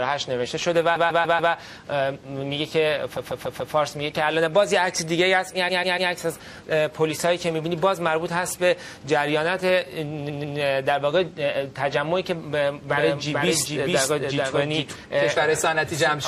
نوشته شده و میگه که فارس میگه که الان باز یه عکس دیگه هست این عکس از پلیسایی که میبینی باز مربوط هست به جریانات در واقع تجمعی که برای جی 20 در واقع جی 20 کشور صنعتی جمع